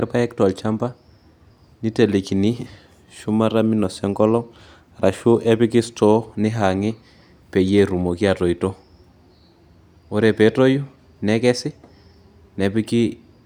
irpaek tolchamba niteleikini shumata minasa enkolong' arashu epiki store nihaangi peyie etumoki aatoito ore pee etoyu nekesi